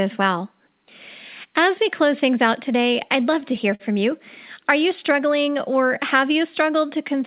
as well. As we close things out today, I'd love to hear from you. Are you struggling or have you struggled to